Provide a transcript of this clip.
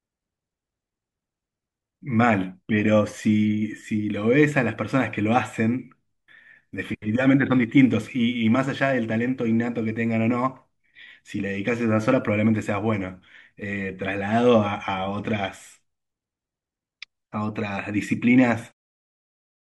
Mal, pero si, si lo ves a las personas que lo hacen, definitivamente son distintos. Y, y más allá del talento innato que tengan o no, si le dedicas esas horas probablemente seas bueno. Eh, trasladado a, a otras, a otras disciplinas, eh,